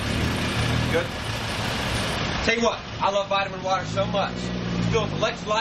good. Tell you what, I love vitamin water so much. It's filled with electrolytes